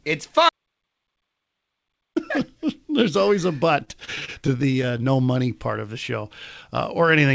it's fun. There's always a but to the uh, no money part of the show uh, or anything